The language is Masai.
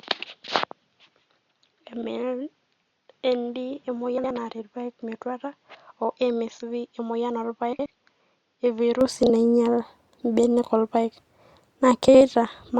MLND(emoyian naar ilpaek metuata)oo MSV (emoyian olpaek e virusi nainyal mbenek oolpaek)naa keitaa